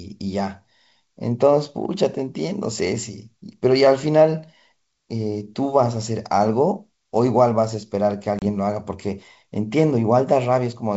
y ya. Entonces, pucha, te entiendo, Ceci. Pero ya al final eh, tú vas a hacer algo o igual vas a esperar que alguien lo haga porque entiendo, igual da rabia, es como